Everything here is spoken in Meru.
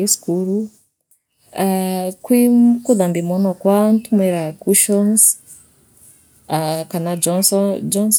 sukuru aa gwi kuthambia mwanokwa ntumaira cussons aa kaa johnso johnsons